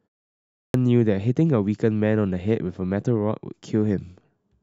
Chan knew that hitting a weakened man on the head with a metal rod would kill him